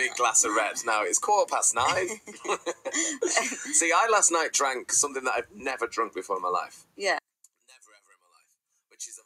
big glass of red. Now it's quarter past nine. See, I last night drank something that I've never drunk before in my life. Yeah. Never ever in my life which is a